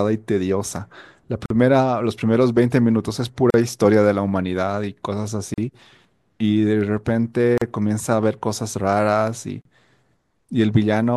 y tediosa. La primera, los primeros 20 minutos es pura historia de la humanidad y cosas así. Y de repente comienza a haber cosas raras y, y el villano